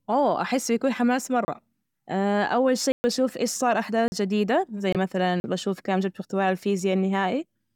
أوه، أحس يكون حماس مرة أول شي بشوف إيش صار، أحداث جديدة زي مثلا بشوف كم جبت فى اختبار الفيزياء النهائي،